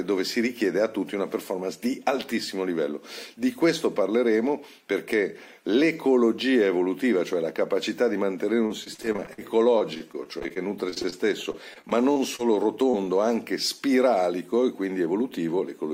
dove si richiede a tutti una performance di altissimo livello. Di questo parleremo perché l'ecologia evolutiva evolutiva, cioè la capacità di mantenere un sistema ecologico, cioè che nutre se stesso, ma non solo rotondo, anche spiralico e quindi evolutivo, l'ecologia